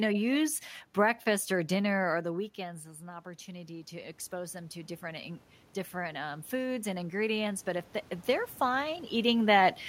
know, use breakfast or dinner or the weekends as an opportunity to expose them to different in, different um, foods and ingredients. But if, the, if they're fine eating that